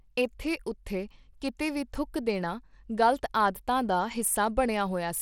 ਇੱਥੇ, ਉੱਥੇ, ਕੀਤੇ ਵੀ ਥੁੱਕ ਦੇਣਾ, ਗ਼ਲਤ ਆਦਤਾਂ ਦਾ ਹਿੱਸਾ ਬਣਿਆ ਹੋਇਆ